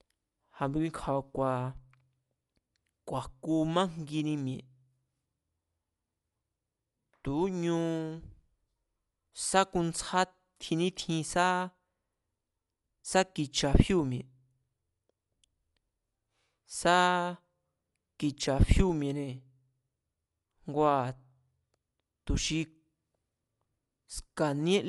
a̱kukju̱a̱ ku̱a̱jku majngini mi̱e̱, tu̱úñu sákuntsjá, tjin nítjin sá sá ki̱cha̱ fíu̱ mi̱e̱, sá ki̱cha̱ fíu̱ mi̱e̱ne̱ ngua̱ tu̱ xi ska̱níe